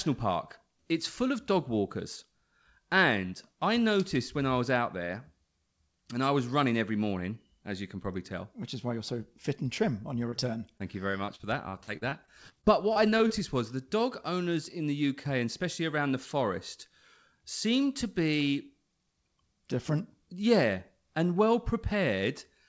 national park. It's full of dog walkers. And I noticed when I was out there and I was running every morning, as you can probably tell. Which is why you're so fit and trim on your return. Thank you very much for that. I'll take that. But what I noticed was the dog owners in the UK, and especially around the forest, seem to be different. Yeah, and well prepared,